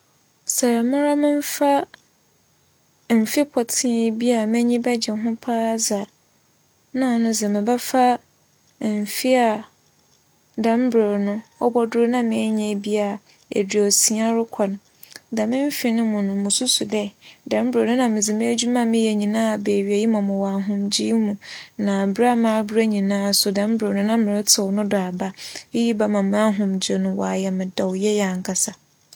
Sɛ mara memfa mfe pͻtsee bi a menyi bɛgye ho paa dze a, nna ano dze mebɛfa mfe a dɛm ber no obodur no nna ebia meya eduosia rokͻ no. Dɛm mfe no mu no, mususu dɛ dɛm mber no nna medze m'edwuma nyinara aba ewiei ma mowͻ ahomgyee mu ma berɛ a m'aberɛ nyinara dɛm ber no nna meretsew no do aba. Iyi bɛma m'ahomgye no wͻyɛ me dɛw yie ankasa.